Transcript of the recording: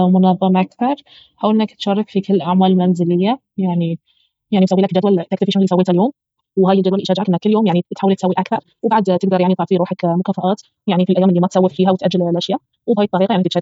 منظم اكثر حاول انك تشارك في كل الاعمال المنزلية يعني يعني وسويلك جدول تكتب فيه شنو الي سويته اليوم وهاي الجدول يشجعك انك كل يوم يعني تحاول تسوي اكثر وبعد تقدر يعني تعطي روحك مكافآت يعني في الأيام الي ما تسوف فيها وتاجل الأشياء وبهاي الطريقة يعني تتشجع